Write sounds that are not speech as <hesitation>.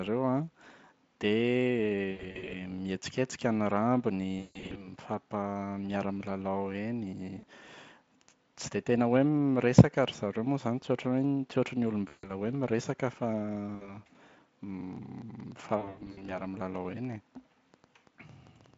malemilemy, tsisy hery, matory lava fa tsy <hesitation> tsy mahavita mihetsiketsika ohatra ny mahazatra.